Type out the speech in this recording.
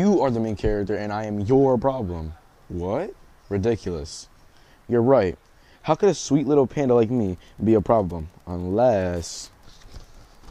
are the main character and I am your problem. What? Ridiculous. You're right. How could a sweet little panda like me be a problem? Unless